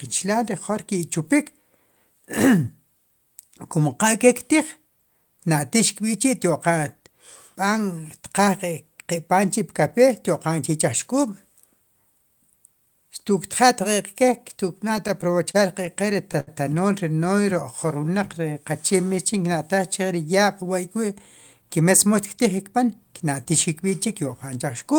qichilaal ri jor qui' chupik, kum qaal ke' ktiij, kna'tix kb'i'chi' xtyo'qa'n xtb'aan, xtqaaj qe' paan, chi' pkapee, i chij ik'ub' xtu'kja'tqe ke' xtkb'an aprovechar ri tatanool, nooy ri ojor wnaq, ri qachee ri mes chin kna'taaj che' ri yaab' wa' ik'o wi' ri mees mood xtktiij rik paan, kna'tiix ri kb'i'chi' kyo'qa'n rik paan, chiij xk'uub'